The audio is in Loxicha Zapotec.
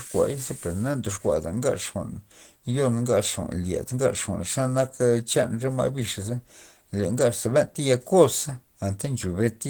tyoxkuay per na ndoxkuada ngax yon ngax jwa'n lyed ngax jwa'n xenak chan re ma' bixa za, le ngaxa benta ya koz za anta ncho beta